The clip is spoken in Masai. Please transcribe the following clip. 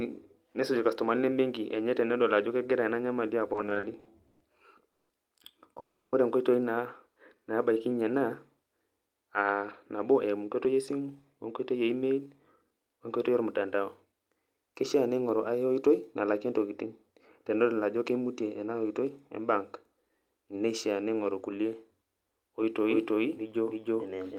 nesuj ilkastomani lembenki enye tenedol ajo kegira ena nyamali aponari. Kore nkoitoi naa nabaikinye enaa aah nabo enkoitoi esimu oenkoitoi e  email oenkoitoi olmutandao. Keishiaa neing'oru ai oitoi nalakie ntokitin tenedol ajo keimutie ena oitoi embank neishiaa neing'oru kulie oitoi nijo ene empesa.